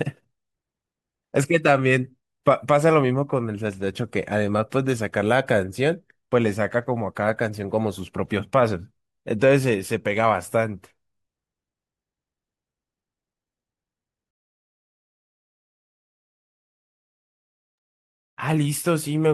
Es que también pa- pasa lo mismo con el saltecho que además pues de sacar la canción, pues le saca como a cada canción como sus propios pasos. Entonces se, se pega bastante. Ah, listo, sí, me